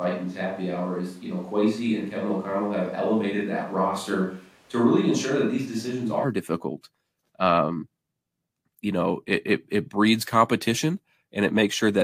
vikings happy hour is you know kwesi and kevin o'connell have elevated that roster to really ensure that these decisions are difficult um, you know it, it, it breeds competition and it makes sure that